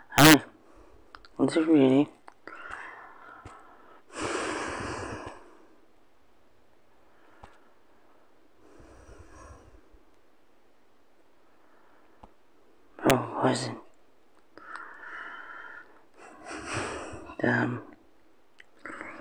what's is Rudy. Oh, wasn't. Damn.